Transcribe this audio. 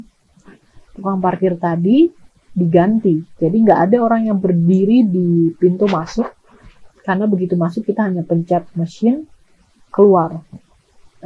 tukang parkir tadi diganti. Jadi nggak ada orang yang berdiri di pintu masuk karena begitu masuk kita hanya pencet mesin keluar